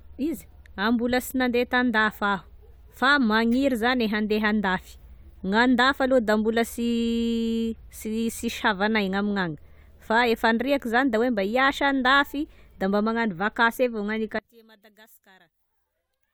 iza, a mbola sy nandeha tan-dafy aho, fa magniry zany handeha an-dafy, gna an-dafy aloha da mbola sy sy sisy havanay angnany, fa faniriako zany da hoe mba hiasa an-dafy de mba magnano vakansy avao gn'aniko aty à Madagasikara.